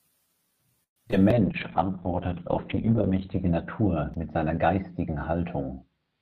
Der Mensch antwortet auf die übermächtige Natur mit seiner geistigen Haltung.